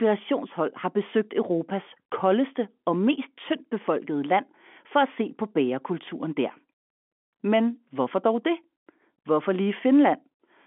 inspirationshold har besøgt Europas koldeste og mest tyndt befolkede land for at se på bærekulturen der. Men hvorfor dog det? Hvorfor lige Finland?